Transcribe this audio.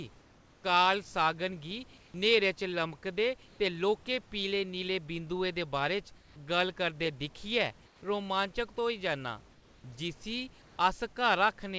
Karl Sagan गी न्हेरे च लमके दे लौह्‌के पीले नीले बिंदु दे बारे च गल्ल करदे दिक्खियै रोमांचत होई जन्नां जिस्सी अस घर आखने